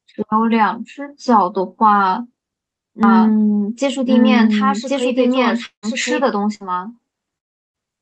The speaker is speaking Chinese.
只有两只脚的话，嗯，接触地面，它是可以被做成吃的东西吗？